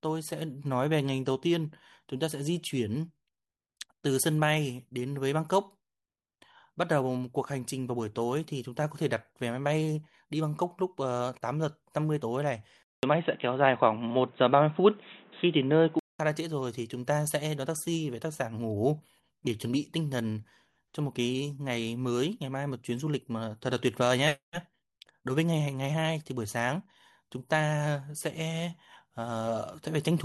tôi sẽ nói về ngành đầu tiên. Chúng ta sẽ di chuyển từ sân bay đến với Bangkok bắt đầu một cuộc hành trình vào buổi tối thì chúng ta có thể đặt vé máy bay đi Bangkok lúc uh, 8 giờ 50 tối này. Chuyến bay sẽ kéo dài khoảng 1 giờ 30 phút. Khi đến nơi cũng khá là trễ rồi thì chúng ta sẽ đón taxi về khách sạn ngủ để chuẩn bị tinh thần cho một cái ngày mới, ngày mai một chuyến du lịch mà thật là tuyệt vời nhé. Đối với ngày ngày 2 thì buổi sáng chúng ta sẽ ờ, sẽ phải tranh thủ